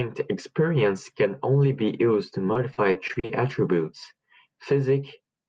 experience can only be used to modify three attributes: Physique,